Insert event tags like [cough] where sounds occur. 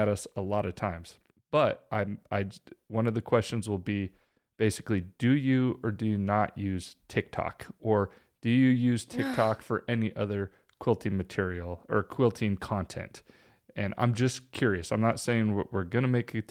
at us a lot of times. But I'm, I, one of the questions will be basically do you or do you not use TikTok? Or do you use [sighs] TikTok for any other quilting material or quilting content? And I'm just curious. I'm not saying we're going to make a